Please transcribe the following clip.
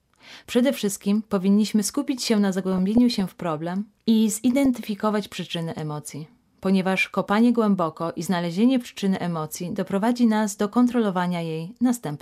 Przede wszystkim powinniśmy skupić się na zagłębieniu się w problem i zidentyfikować przyczyny emocji, ponieważ kopanie głęboko i znalezienie przyczyny emocji doprowadzi nas do kontrolowania jej następnym